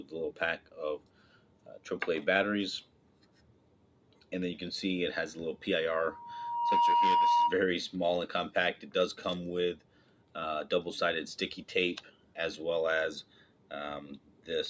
a little pack of uh, AAA batteries. And then you can see it has a little PIR sensor here. This is very small and compact. It does come with uh, double-sided sticky tape as well as um, this